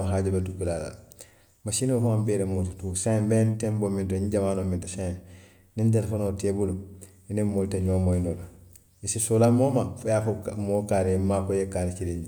wolu tanoo, i te poritaabu maa la, i te masinmaa maa la moo te buluu noo la wo ñaama